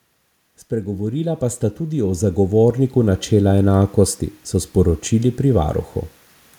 Spregovorila pa sta tudi o zagovorniku načela enakosti, so sporočili pri varuhu.